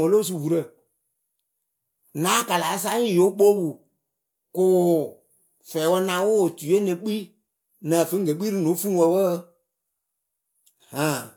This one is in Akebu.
ŋwɨ o lóo su vurǝ. Nä akalasa anyɩŋ yo kpopu Kʊʊ fɛɛwǝ na wʊ otuye ne kpi nǝ fɨ ŋ ke kpi rɨ nö fuŋwǝ wǝǝ haŋ